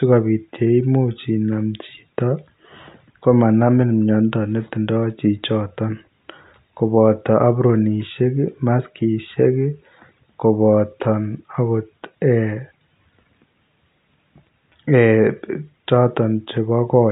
sikobiit yeimuuch Inaam chitoo komanamiin miando ne tinyei chii chotoon kobataa abronisheek ii maskisiek kobataa akoot chebo